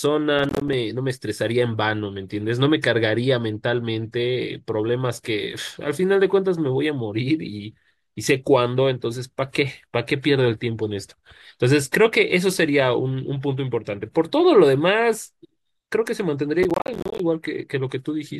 persona, no me, no me estresaría en vano, ¿me entiendes? No me cargaría mentalmente problemas que pf, al final de cuentas me voy a morir y, y sé cuándo, entonces, ¿para qué? ¿Para qué pierdo el tiempo en esto? Entonces, creo que eso sería un, un punto importante. Por todo lo demás, creo que se mantendría igual, ¿no? Igual que, que lo que tú dijiste.